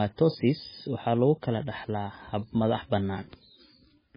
waxaa lagu kala dhaxlaa hab madax-bannaan.